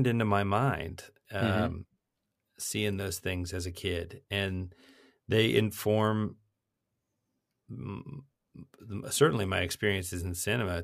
into my mind mm-hmm. um, mm-hmm. seeing those things as a kid, and they inform certainly my experiences in cinema